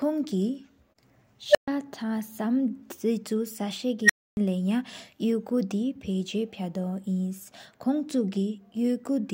ཤ་དང་བསམ་དི་ཀར་ས་ཤ་གི་ཐང་ལས་ཡ། འེ་སྐོད་དི་ཕེའེ་བསད་དོ། ཁོང་དང་་ཧ་སིའི་མ་གོམ་ཏང།